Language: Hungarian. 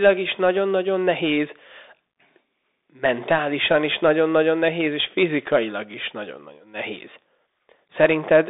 is nagyon-nagyon nehéz, mentálisan is nagyon-nagyon nehéz, és fizikailag is nagyon-nagyon nehéz. Szerinted